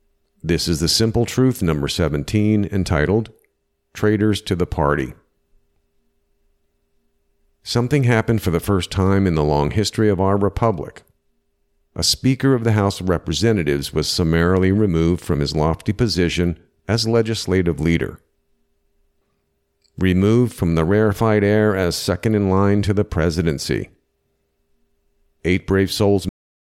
This is the simple truth, number 17, entitled Traitors to the Party. Something happened for the first time in the long history of our republic. A Speaker of the House of Representatives was summarily removed from his lofty position as legislative leader. Removed from the rarefied air as second in line to the presidency Eight brave souls happen.